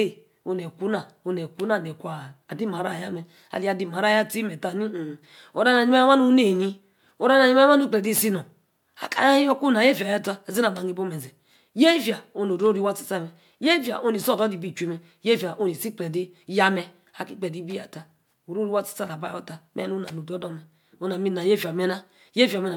eyi oh neyi ikuna, ne-kwa adi mara ayah meh, aleyi adi-maru ayaa tiee meh. eta men, oro-meh ayoma nu-neni, oro-ma ayoma ne-ikplede isi nor, aka yor aku, na yefia yaa tah, azi nami ani-bu ezee, yefia oh-no oro-ri waa tsa-tsa meh, yefia onu isi odor dor, ibi chui meh, yefia onu, ni si-ikpede, de yaa- meh ai-t ikplede, ibi yaa tah, oro- ri waa tsa-tsa ala, ba yor ta emeh nu na dor-dor meh, oh na meh na-yefia meh nah, yefia ameh,